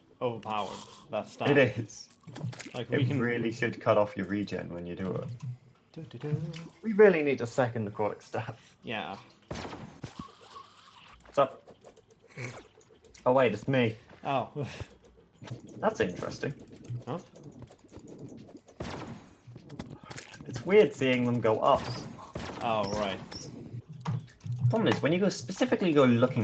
overpowered, that stat. It is. Like we it can... really should cut off your regen when you do it. Do, do, do. We really need a second necrotic staff. Yeah. Oh wait, it's me. Oh. That's interesting. Huh? It's weird seeing them go up. Oh, right. Problem is, when you go specifically go looking